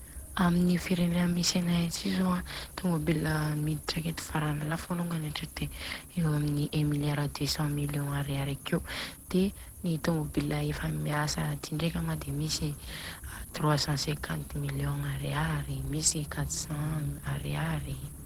Amin'ny firenena misy anay ty zô an de tomobile miditra aketo farany lafo de hoe aminy un milliard deux cent millions ariary akeo, de ny tomobile efa miasa aty ndreka made misy trois cent cinquante millions ariaryi, misy de quatre cent ariary